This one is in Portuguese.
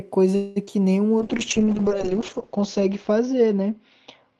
coisa que nenhum outro time do Brasil fo- consegue fazer, né?